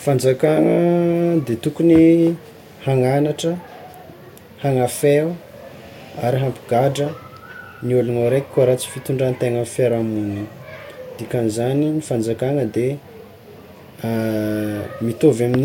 Fanjakana de tokony hagnanatra hagnafeo ary hampigadra ny ologno araiky koa ratsy fitondrantena amin'ny fiarahamoniny, dikan'izany ny fanjakana de mitovy